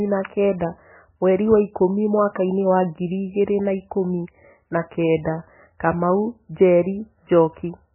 makenda mweri wa ikũmi mwakainĩ wa ngiri igĩrĩ na ikũmi na kenda Kamau, Njeri, Njoki.